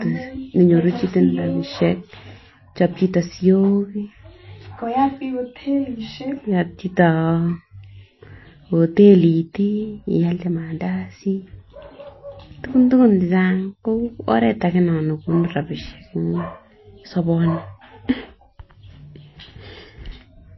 nenyorunen chito rabishek, kochob chito siok, koyat chito hotelishek ialde mandazi, tukun tukun chechang ko oret age non nebunu rabishek en soboni.